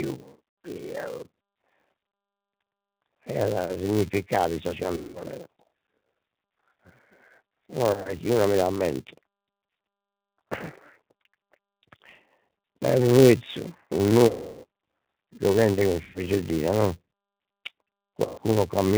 ajo dialu e at significadu in sas cantones ora calchiuna mi l'ammento, b'aiat unu 'ezzu unu nonnu gioghende cun sa piseddina no, qualcuno cammina